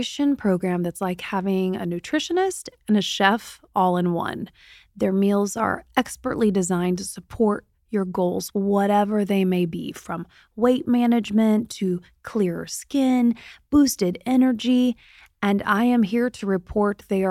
program that's like having a nutritionist and a chef all in one. Their meals are expertly designed to support your goals, whatever they may be, from weight management to clearer skin, boosted energy, and I am here to report they